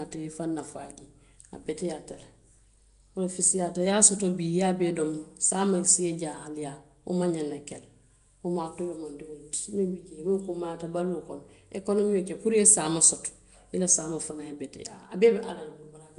naata i ye i nafaa jee, a beteyaata le. Wo le fisiyaata niŋ i ye a soto bii i ye a bee domo saama ye sii i ye jaahaliyaa. Wo maŋ ñaŋ na ke la. Wo mu mantooroo domondiŋo le ti muŋ be jee. Muŋ be jee, muŋ kunmaayaata baluo kono ekonomio ke puru saama soto ila saama fanaŋ bee ye beteyaa, a bee ala le bulu, bari a